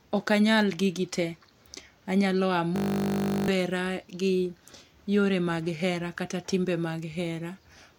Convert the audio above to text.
ok anyal gigi tee anyalo amua tawera gi yore mag hera kata timbe mag hera